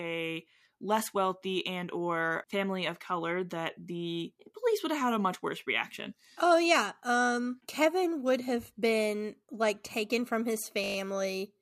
a less wealthy and or family of color that the police would have had a much worse reaction. Oh yeah. Um Kevin would have been like taken from his family